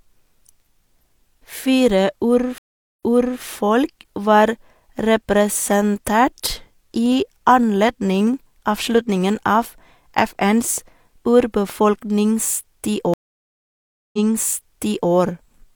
Fire urfolk var representert i anledning avslutningen av FNs urbefolkningstiår.